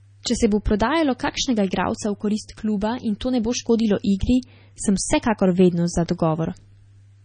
Če se bo prodajalo kakšnega igralca v korist kluba in to ne bo škodilo igri, sem vsekakor vedno za dogovor.